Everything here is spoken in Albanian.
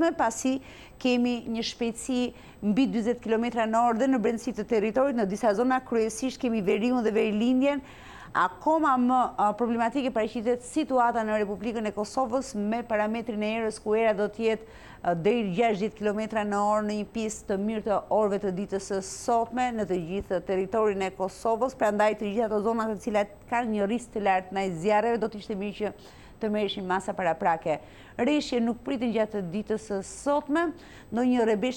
pasi kemi një shpeci mbi 20 km në orë dhe në brendësit të teritori, në disa zona kryesisht kemi veriun dhe verilindjen, akoma më problematike për e situata në Republikën e Kosovës me parametrin e erës ku era do tjetë dhejrë 60 km në orë në një pisë të mirë të orëve të ditës e sotme në të gjithë teritorin e Kosovës, pra ndaj të gjithë të zonat e cilat kanë një rrisë të lartë në i zjarëve, do të ishte mirë që të mërëshin masa para prake. Reshje nuk pritin gjatë të ditës së sotme, në një rebesh